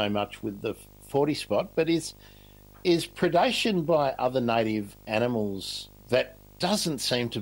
much with the 40 spot, but is is predation by other native animals that doesn't seem to